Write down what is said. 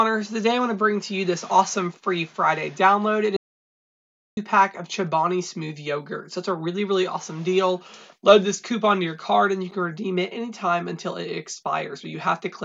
Today I want to bring to you this awesome free Friday download. It two-pack of Chobani Smooth Yogurt. So it's a really, really awesome deal. Load this coupon to your card and you can redeem it anytime until it expires, but you have to clip